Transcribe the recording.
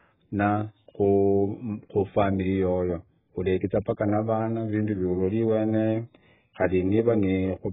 na kufamili yoyo uligiza paka nz vana ivindu vyololi wenayo kari niva